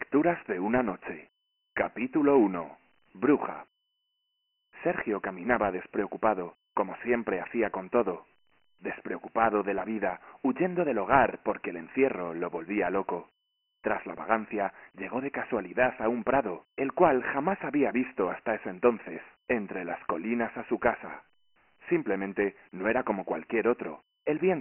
Lecturas de una noche. Capítulo 1. Bruja. Sergio caminaba despreocupado, como siempre hacía con todo. Despreocupado de la vida, huyendo del hogar porque el encierro lo volvía loco. Tras la vagancia, llegó de casualidad a un prado, el cual jamás había visto hasta ese entonces, entre las colinas a su casa. Simplemente no era como cualquier otro. El viento